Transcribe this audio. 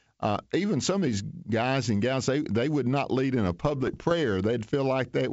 Uh, even some of these guys and gals, they, they would not lead in a public prayer. They'd feel like that